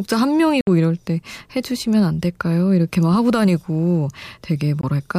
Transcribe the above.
한 명이고 이럴 때 해주시면 안 될까요? 이렇게 막 하고 다니고 되게 뭐랄까